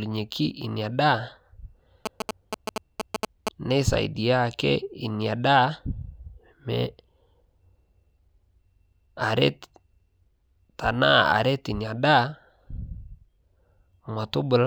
naitubulunyekii inia daa neisaidia akee inia daa aret tanaa aret inia daa motubulai